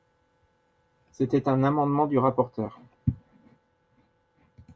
C’était un amendement du rapporteur.